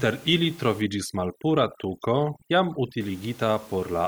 Inter ili troviĝis malpura tuko jam utiligita por la